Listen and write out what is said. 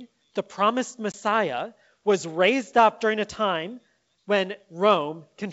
the promised Messiah, was raised up during a time when Rome